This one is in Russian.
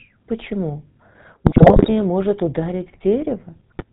почему. Молния может ударить в дерево.